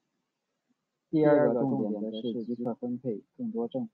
第二个重点则是即刻分配更多政府